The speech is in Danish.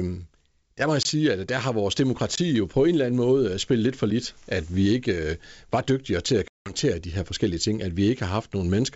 der må jeg sige, at der har vores demokrati jo på en eller anden måde øh, spillet lidt for lidt, at vi ikke øh, var dygtigere til at kan håndtere de her forskellige ting, at vi ikke har haft nogle mennesker,